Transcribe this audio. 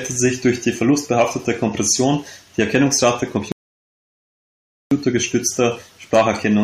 sich durch die verlustbehaftete Kompression die Erkennungsrate computergestützter Spracherkennung.